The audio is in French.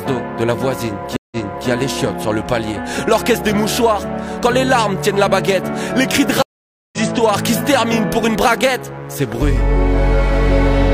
d'eau de la voisine qui a les chiottes sur le palier, l'orchestre des mouchoirs, quand les larmes tiennent la baguette, les cris de rage histoires qui se terminent pour une braguette, ces bruits.